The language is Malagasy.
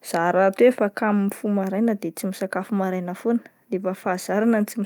zaha rahateo efa kamo mifoha maraina de tsy misakafo maraina foana, efa fahazarana ny tsy